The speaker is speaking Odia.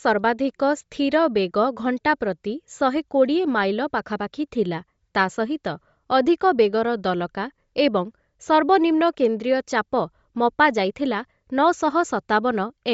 ସର୍ବାଧିକ ସ୍ଥିର ବେଗ ଘଣ୍ଟାପ୍ରତି ଶହେକୋଡ଼ିଏ ମାଇଲ ପାଖାପାଖି ଥିଲା, ତା' ସହିତ ଅଧିକ ବେଗର ଦଲକା, ଏବଂ ସର୍ବନିମ୍ନ କେନ୍ଦ୍ରୀୟ ଚାପ ମପାଯାଇଥିଲା ନଅଶହ ସତାବନ